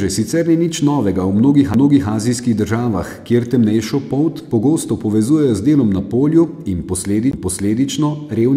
sicer ni nič novega v mnogih azijskih državah, kjer temnejšo polt pogosto povezujejo z delom na polju in, posledično,